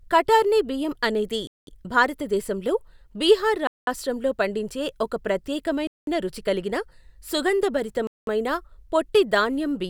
కటార్ని బియ్యం అనేది భారతదేశంలో, బీహార్ రాష్ట్రంలో పండించే ఒక ప్రత్యేకమైన రుచి కలిగిన, సుగంధభరితమైన, పొట్టి ధాన్యం